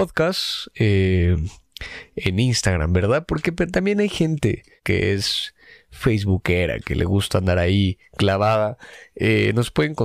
Podcast, eh, en Instagram, ¿verdad? Porque también hay gente que es facebookera, que le gusta andar ahí clavada. Eh, nos puede